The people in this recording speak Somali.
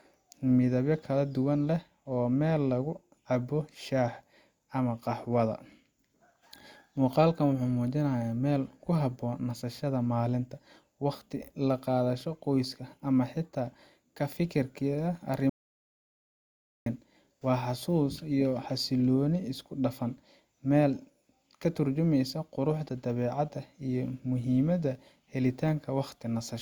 midabyo kala duwan leh, iyo meel lagu cabbo shaaha ama qaxwada. Muuqaalkan wuxuu muujinayaa meel ku habboon nasashada maalinta, wakhti la qaadasho qoyska, ama xitaa ka fikiridda arrimaha deggan. Waa xasuus iyo xasillooni isku dhafan, meel ka tarjumeysa quruxda dabeecadda iyo muhiimadda helitaanka wakhti nasasho.